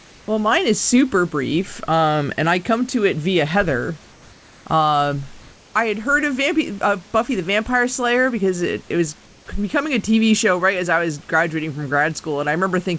Well, mine is super brief, um, and I come to it via Heather. Um, I had heard of Vamp- uh, Buffy the Vampire Slayer because it, it was becoming a TV show right as I was graduating from grad school, and I remember